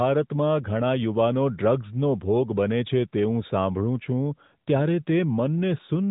ભારતમાં ઘણા યુવાનો ડ્રગ્સનો ભોગ બને છે તેવું સાંભળું છું ત્યારે તે મનને સુન્ન